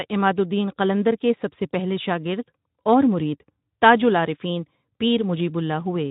عمادالدین قلندر کے سب سے پہلے شاگرد اور مرید تاج العارفین پیر مجیب اللہ ہوئے